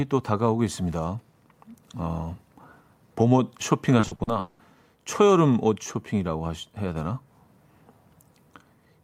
또 다가오고 있습니다. 어, 봄옷 쇼핑하셨구나. 초여름 옷 쇼핑이라고 하시, 해야 되나?